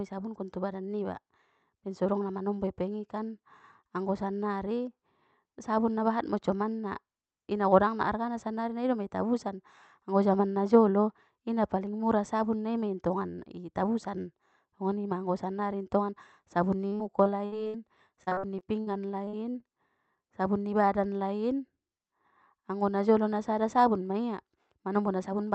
isabunkon tu badan niba baen sodong na manombo epeng i anggo sannari sabun na bahat mocoman na i na godang na argana sannari na idoma itabusan anggo jaman na jolo i napaling mura sabun na i mentonganna itabusan ngoni ma anggo sannari ntongan sabun ni muko lain sabun ni pinggan lain, sabun ni badan lain, anggo najolo na sada sabun ma ia manombo na sabun